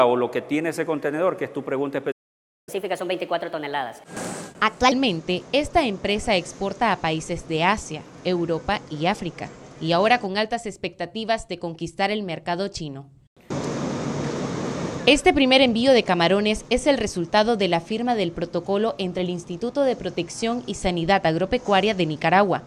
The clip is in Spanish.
o lo que tiene ese contenedor, que es tu pregunta específica, son 24 toneladas. Actualmente, esta empresa exporta a países de Asia, Europa y África, y ahora con altas expectativas de conquistar el mercado chino. Este primer envío de camarones es el resultado de la firma del protocolo entre el Instituto de Protección y Sanidad Agropecuaria de Nicaragua